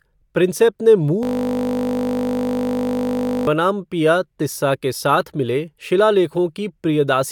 Prinsep ने मूल देवनमपिया तिस्सा के साथ मिले शिलालेखों की 'प्रियदासी'